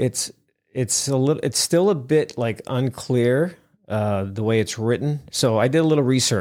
it's it's a little it's still a bit like unclear uh, the way it's written. So I did a little research